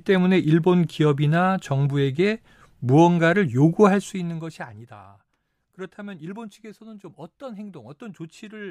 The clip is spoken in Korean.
때문에 일본 기업이나 정부에게 무언가를 요구할 수 있는 것이 아니다. 그렇다면 일본 측에서는 좀 어떤 행동, 어떤 조치를